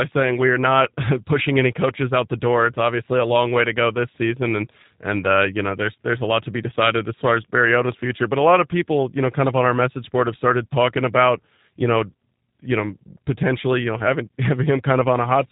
saying we are not pushing any coaches out the door. It's obviously a long way to go this season, and and uh, you know there's there's a lot to be decided as far as Barry Odom's future. But a lot of people, you know, kind of on our message board have started talking about, you know, you know potentially you know having having him kind of on a hot